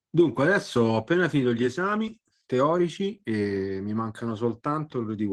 Dunque, adesso ho appena finito gli esami teorici e mi mancano soltanto quelli di